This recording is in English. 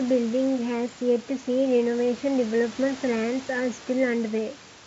building has yet to see renovation, development plans are still underway.